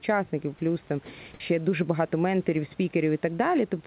учасників, плюс там ще дуже багато менторів, спікерів і так далі. Тобто